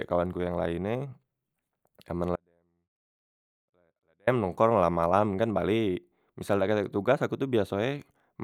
kawanku yang lain e, amen la dem nongkrong la malam kan balek, misal dak katek tugas aku tu biaso e